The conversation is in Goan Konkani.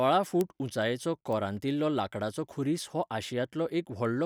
सोळा फूट उंचायेचो कोरांतिल्लो लांकडाचो खुरीस हो आशियांतलो एक व्हडलो